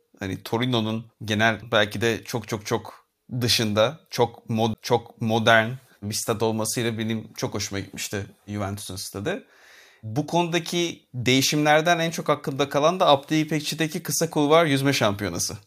Hani Torino'nun genel belki de çok çok çok dışında çok modern bir stad olmasıyla benim çok hoşuma gitmişti Juventus'un stadı. Bu konudaki değişimlerden en çok aklımda kalan da Abdi İpekçi'deki kısa kulvar yüzme şampiyonası.